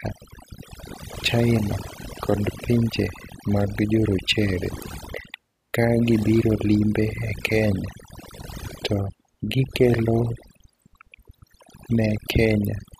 China kod pinje mag jorochere. Ka gibiro limbe e Kenya to gikelo ne Kenya,